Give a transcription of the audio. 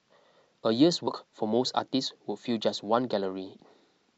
a year's work for most artists would fill just one gallery